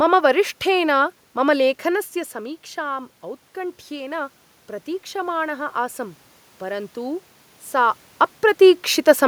मम वरिष्ठेन मम लेखनस्य समीक्षाम् औत्कण्ठ्येन प्रतीक्षमाणः आसं, परन्तु सा अप्रतीक्षितसमये